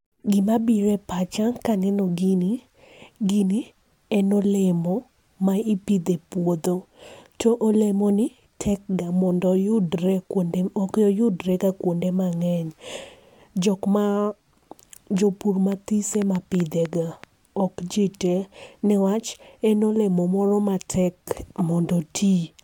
Gi ma biro e pacha ka neno gini, gini en olemo ma ipidho e puodho .To olemo ni tek mondo oyudre ok oyudre ga kuonde mangeny jopur ma tis ema pidhe ga nikech en olemo moro ma tek mondo oti